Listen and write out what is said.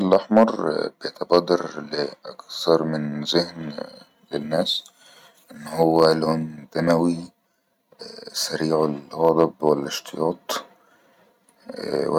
الاحمر بيتبادر في زهن الناس ان هو لون دموي سريع الغضب والاشتراط